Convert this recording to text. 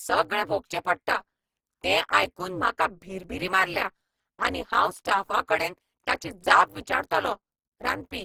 सगळें भोगचें पडटा तें आयकून म्हाका भिरभिरी मारल्या आनी हांव स्टाफाकडेन ताची जाप विचारतलों. रांदपी